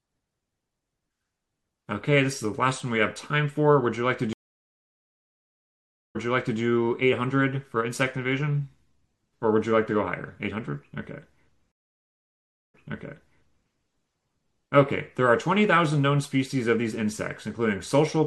Okay, this is the last one we have time for. Would you like to do 800 for insect invasion? Or would you like to go higher? 800? Okay. Okay, there are 20,000 known species of these insects, including social,